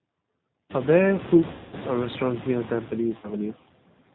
are there food courts or restaurants near Tampines Avenue